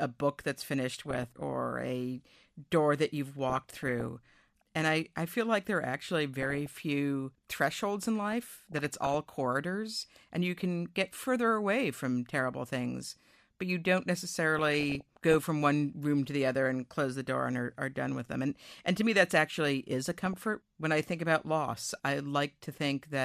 a book that's finished with or a door that you've walked through. And I, I feel like there are actually very few thresholds in life, that it's all corridors, and you can get further away from terrible things, but you don't necessarily go from one room to the other and close the door and are, are done with them. And, and to me, that's actually is a comfort. When I think about loss, I like to think that